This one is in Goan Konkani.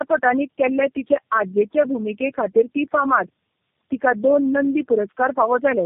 चित्रपटांनी केल्ले तिचे आज्जेचे भुमिकेखातीर ती फामाद. तिका दोन नंदी पुरस्कार फावो जाले.